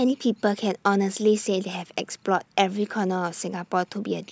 many people can honestly say they have explored every corner of Singapore to be A